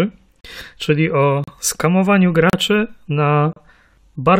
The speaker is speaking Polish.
czyli o skamowaniu graczy na bardzo